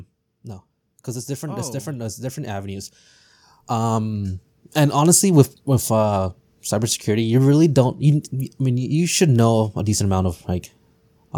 no, because it's different. Oh. It's different. It's different avenues. Um, and honestly, with with uh, cybersecurity, you really don't. You I mean, you should know a decent amount of like